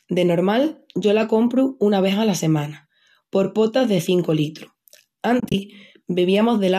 De normal yo la compru una ves ala semana, por potas de litrus. Antis bebíamus